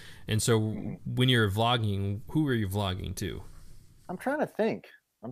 and so mm-hmm. when you're vlogging, who are you vlogging to? I'm trying to think. I'm